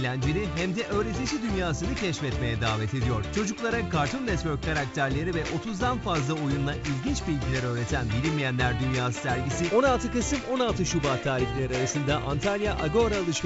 eğlenceli hem de öğretici dünyasını keşfetmeye davet ediyor. Çocuklara Cartoon Network karakterleri ve 30'dan fazla oyunla ilginç bilgiler öğreten Bilinmeyenler Dünyası sergisi 16 Kasım 16 Şubat tarihleri arasında Antalya Agora Alışveriş